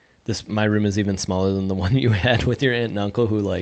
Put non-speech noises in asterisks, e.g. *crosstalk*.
this my room is even smaller than the *laughs* one you had with your aunt and uncle who like